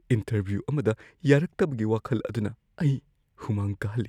Interview ꯑꯃꯗ ꯌꯥꯔꯛꯇꯕꯒꯤ ꯋꯥꯈꯜ ꯑꯗꯨꯅ ꯑꯩ ꯍꯨꯃꯥꯡ ꯀꯥꯍꯜꯂꯤ꯫